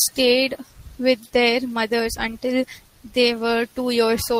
stayed with their mothers until they were two years